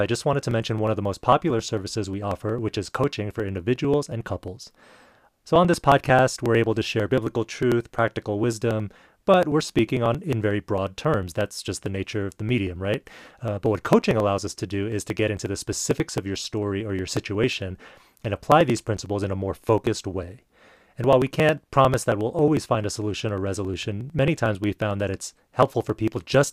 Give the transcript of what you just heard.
I just wanted to mention one of the most popular services we offer, which is coaching for individuals and couples. So, on this podcast, we're able to share biblical truth, practical wisdom, but we're speaking on in very broad terms. That's just the nature of the medium, right? Uh, but what coaching allows us to do is to get into the specifics of your story or your situation and apply these principles in a more focused way. And while we can't promise that we'll always find a solution or resolution, many times we've found that it's helpful for people just